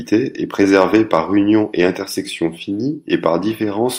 est préservée par union et intersection finies et par différence